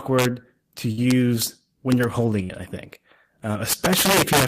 awkward to use when you're holding it. I think uh, especially if you have to